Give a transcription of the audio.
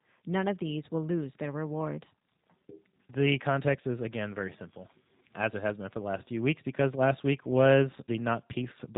none of these will lose their reward. The context is again very simple, as it has been for the last few weeks, because last week was the not peace but